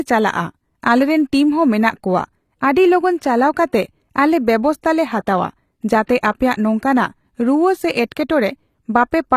ᱪᱟᱞᱟᱜᱼᱟ ᱟᱞᱮᱨᱮᱱ ᱴᱤᱢᱦᱚᱸ ᱢᱮᱱᱟᱜ ᱠᱚᱣᱟ ᱟᱹᱰᱤ ᱞᱚᱜᱚᱱ ᱪᱟᱞᱟᱣ ᱠᱟᱛᱮᱜ ᱟᱞᱮ ᱵᱮᱵᱚᱥᱛᱷᱟ ᱞᱮ ᱦᱟᱛᱟᱣᱟ ᱡᱟᱛᱮ ᱟᱯᱮᱭᱟᱜ ᱱᱚᱝᱠᱟᱱᱟᱜ ᱨᱩᱣᱟᱹ ᱥᱮ ᱮᱴᱠᱮᱴᱚᱲᱮ ᱵᱟᱯᱮ